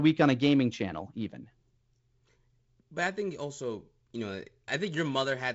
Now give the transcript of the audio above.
week on a gaming channel even but i think also you know i think your mother had